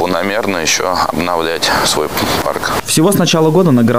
планомерно еще обновлять свой парк. Всего с начала года на